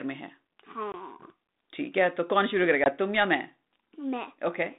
में है हाँ। ठीक है तो कौन शुरू करेगा तुम या मैं मैं ओके okay.